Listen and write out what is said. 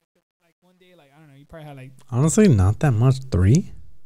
Like the like one day, like I don't know, you probably had like honestly not that much. Three.